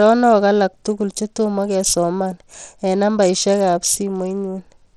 baronok alak tugul chetomo kesoman en nambaisyek ab simoinyun